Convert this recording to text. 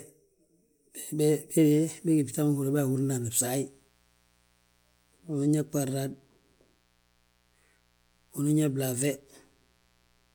be de be gí bta ma húri yaa be ahúri ndaani, bsaaye. Unan yaa barlad, unan yaa blaaŧe,